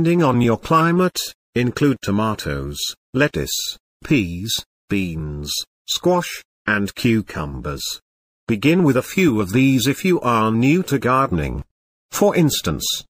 on your climate, include tomatoes, lettuce, peas, beans, squash, and cucumbers. Begin with a few of these if you are new to gardening. For instance,